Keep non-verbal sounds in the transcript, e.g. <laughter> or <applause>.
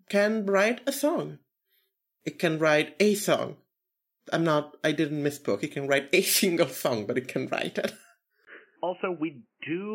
can write a song. It can write a song. I'm not, I didn't misspoke. He can write a <laughs> single song, but it can write it. Also, we do